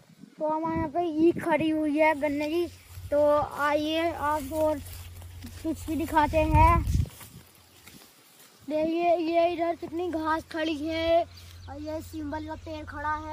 तो हमारे यहाँ पे ईख खड़ी हुई है गन्ने की तो आइए आप और कुछ भी दिखाते हैं देखिए ये इधर कितनी घास खड़ी है और ये सिंबल का पेड़ खड़ा है